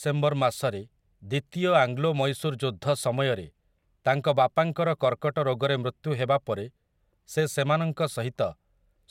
December ମାସରେ ଦ୍ୱିତୀୟ Anglo Mysore ଯୁଦ୍ଧ ସମୟରେ ତାଙ୍କ ବାପାଙ୍କର କର୍କଟ ରୋଗରେ ମୃତ୍ୟୁ ହେବା ପରେ ସେ ସେମାନଙ୍କ ସହିତ